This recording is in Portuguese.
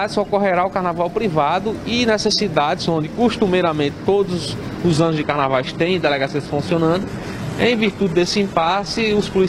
ocorrerá o carnaval privado e nessas cidades onde costumeiramente todos os anos de carnavais têm delegacias funcionando, em virtude desse impasse, os